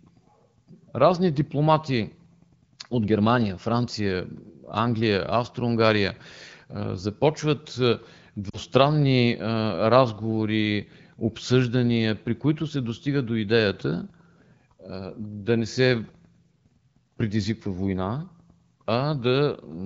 разни дипломати от Германия, Франция, Англия, Австро-Унгария започват двустранни разговори, обсъждания, при които се достига до идеята – да не се предизвиква война, а да